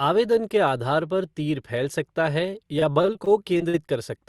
आवेदन के आधार पर तीर फैल सकता है या बल को केंद्रित कर सकता